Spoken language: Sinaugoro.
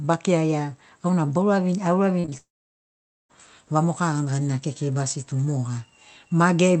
bakiraia auna baura auravini vamoka ganiganina kekei basi tu moga mage